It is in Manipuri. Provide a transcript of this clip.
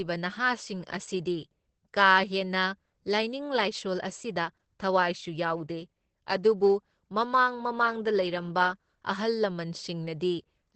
ꯅꯍꯥꯁꯤꯡ ꯑꯁꯤꯗꯤ ꯀꯥ ꯍꯦꯟꯅ ꯂꯥꯏꯅꯤꯡ ꯂꯥꯏꯁꯣꯜ ꯑꯁꯤꯗ ꯊꯋꯥꯏꯁꯨ ꯌꯥꯎꯗꯦ, ꯑꯗꯨꯕꯨ ꯃꯃꯥꯡ ꯃꯃꯥꯡꯗ ꯂꯩꯔꯝꯕ ꯑꯍꯜ ꯂꯃꯟꯁꯤꯡꯅꯗꯤ